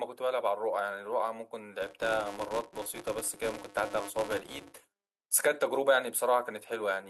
كنت بلعب على الرقعة يعني الرقعة ممكن لعبتها مرات بسيطة بس كده ممكن تعدي على صوابع الإيد بس كانت تجربة يعني بصراحة كانت حلوة يعني